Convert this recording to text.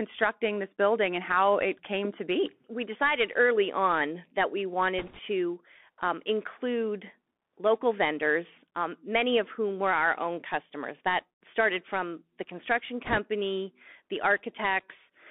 constructing this building and how it came to be? We decided early on that we wanted to um, include local vendors, um, many of whom were our own customers. That started from the construction company, the architects,